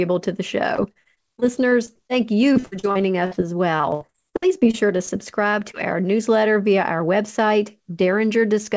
to the show. Listeners, thank you for joining us as well. Please be sure to subscribe to our newsletter via our website,